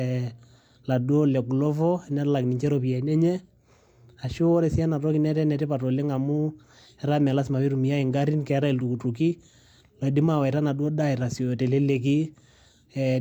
eh, laduo le glovo nelak ninche iropiyiani enye ashu ore sii enatoki netaa enetipat oleng amu eta meelasima pitumiae ingarrin keetae iltukutuki loidim awaita enaduo daa aitasioyo teleleki eh